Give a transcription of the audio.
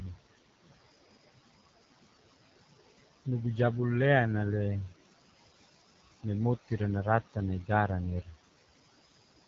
Nugu jabul le nai le, nai moti ira narata negara nai ira.